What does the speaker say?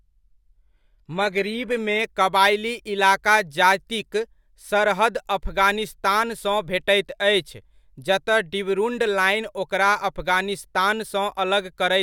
मग़रिब मे क़बायली इलाका जाति क सरहद अफ़ग़ानिस्तान सँ भेटैत अछि जतय डीवरुणड लाइन ओकरा अफ़ग़ानिस्तान सँ अलग करैत